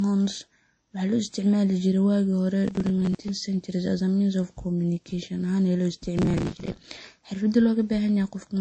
horns waxaa lo isticmali jire wagi hore during 19th centuries as a means of communication ahan aa lo isticmali jire. Xirfadha logabahanyahay waxaa